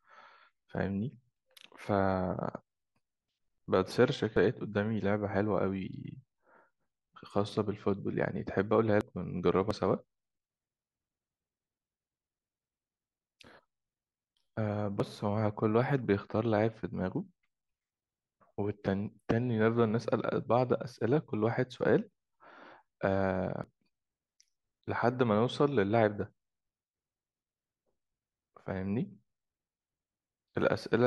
فاهمني فبتسيرش لقيت قدامي لعبة حلوة قوي خاصة بالفوتبول يعني تحب أقولها لك ونجربها سوا آه بص هو كل واحد بيختار لاعب في دماغه والتاني التاني نفضل نسأل بعض أسئلة كل واحد سؤال آه لحد ما نوصل للاعب ده فاهمني الأسئلة